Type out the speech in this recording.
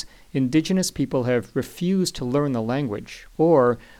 indigenous people have refused to learn the language, or